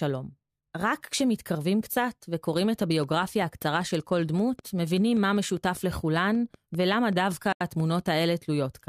שלום. רק כשמתקרבים קצת וקוראים את הביוגרפיה הקצרה של כל דמות, מבינים מה משותף לכולן ולמה דווקא התמונות האלה תלויות